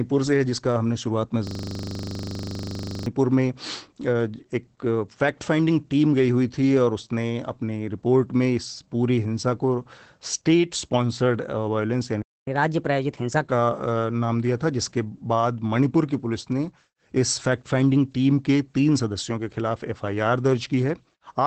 मणिपुर से है जिसका हमने शुरुआत में मणिपुर में एक फैक्ट फाइंडिंग टीम गई हुई थी और उसने अपनी रिपोर्ट में इस पूरी हिंसा को स्टेट स्पॉन्सर्ड वायलेंस यानी राज्य प्रायोजित हिंसा का नाम दिया था जिसके बाद मणिपुर की पुलिस ने इस फैक्ट फाइंडिंग टीम के तीन सदस्यों के खिलाफ एफआईआर दर्ज की है